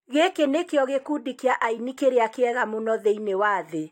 giki nikio gĩkundi kĩa aini kĩrĩa kĩega mũno thĩinĩ wa thĩ.